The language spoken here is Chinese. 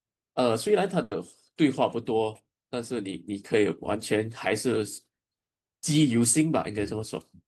呃，虽然他的对话不多，但是你你可以完全还是记忆犹新吧，应该这么说。